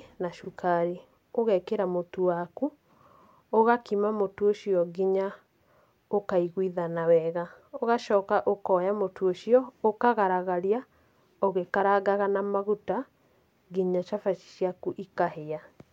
na cukari. Ũgekĩra mũtu waku, ũgakima mũtu ũcio nginya ũkaiguithana wega. Ũgacoka ũkoya mũtu ũcio, ũkagaragaria, ũgĩkarangaga na maguta, nginya cabaci ciaku ikahĩa.